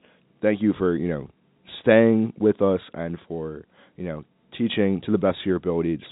Thank you for you know staying with us and for you know teaching to the best of your ability despite